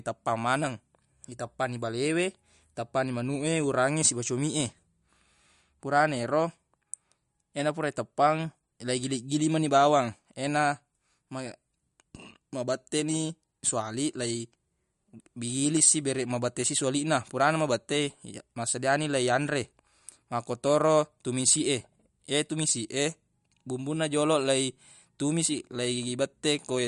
iteppang maneng iteppanni bale we itepanni manuq e urangnge siba comiq e furana ero yena fura iteppang leigili-giling menu bawang ena mabe- mabette ni suwali lei- giling si bereq mabette si siwalinna furana mabette iya- maseddia ni leiyanre makkotoro tumisi e ye tumisi e bumbunna joloq leitumusi leibette ko